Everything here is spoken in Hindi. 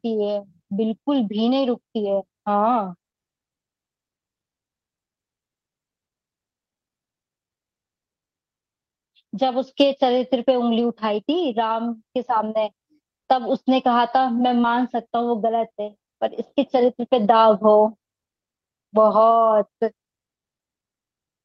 है बिल्कुल भी नहीं रुकती है हाँ जब उसके चरित्र पे उंगली उठाई थी राम के सामने तब उसने कहा था मैं मान सकता हूँ वो गलत है पर इसके चरित्र पे दाग हो बहुत